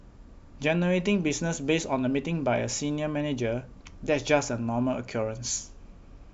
generating business based on a meeting by a senior manager that's just a normal occurrence